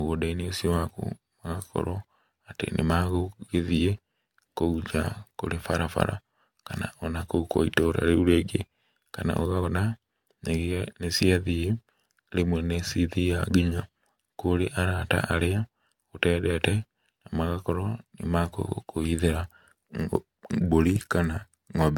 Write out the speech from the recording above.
mũgũnda-inĩ ũcio waku, makorwo nĩ magũgĩthiĩ kũu nja kũrĩ barabara kana kũrĩ ndũrĩrĩ iria ingĩ kana ũkona nĩ cia thiĩ, rĩmwe nĩ cia thiaga nginya kũrĩ arata arĩa ũtendete na magakorwo nĩ makũhithĩra mbũri kana ng'ombe